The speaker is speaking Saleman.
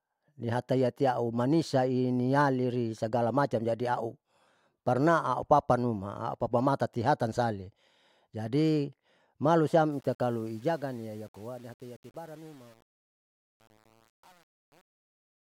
ninihataiyati aumanisai nialiri sagala macan, jadi au parna au papanuma aupapa matati atan sali, jadi malusiam itakaloijaga iaiakoa nihatayati baranuma karna nialanamhounam